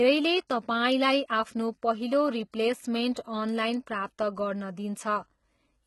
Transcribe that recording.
धेरैले तपाईँलाई आफ्नो पहिलो रिप्लेस्मेन्ट अनलाइन प्राप्त गर्न दिन्छ,